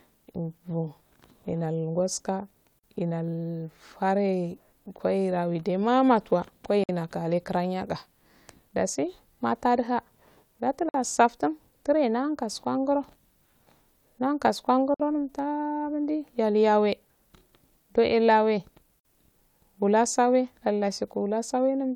enal gaska enal parai kwana dasi muta diha nutu na saftin nahun kasuwan goro nahun kasuwan goro yali yawe toe lawe wula sawe halla shiku wula sawe numta